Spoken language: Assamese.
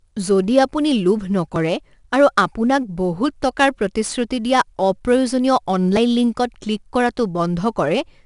যদি আপুনি লোভ নকৰে আৰু আপোনাক বহুত টকাৰ প্ৰতিশ্ৰুতি দিয়া অপ্ৰয়োজনীয় অনলাইন লিংকত ক্লিক কৰাটো বন্ধ কৰে